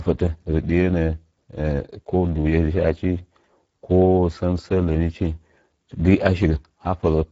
fətə rədiye nə'ə ko duye shaachi kon sən sə nggɨrichi gəi a shigən ha fə za